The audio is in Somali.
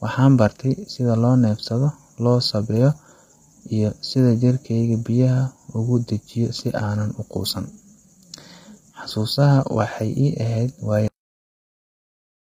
Waxaan bartay sida loo neefsado, loo sabbeeyo, iyo sida jirkeyga biyaha ugu dejiyo si aanan u quusan. Xasuustaas waxay ii ahayd waayo